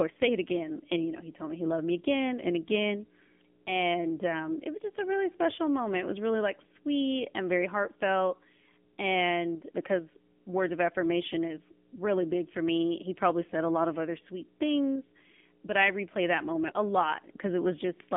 course, say it again. And, you know, he told me he loved me again and again. And um, it was just a really special moment. It was really like sweet and very heartfelt. And because words of affirmation is really big for me, he probably said a lot of other sweet things. But I replay that moment a lot because it was just